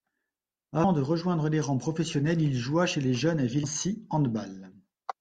Avant de rejoindre les rangs professionnels, il joua chez les jeunes à Villers-lès-Nancy handball.